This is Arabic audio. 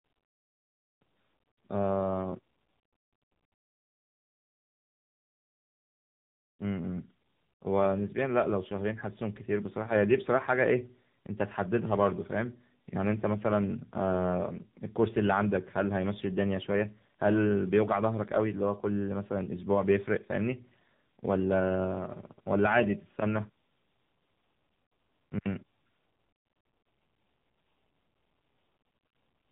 آه امم ونسبيا لا لو شهرين حاسسهم كتير بصراحة هي دي بصراحة حاجة ايه انت تحددها برضو فاهم يعني انت مثلا آه الكورس اللي عندك هل هيمشي الدنيا شوية هل بيوجع ظهرك قوي اللي هو كل مثلا اسبوع بيفرق فاهمني ولا ولا عادي تستنى امم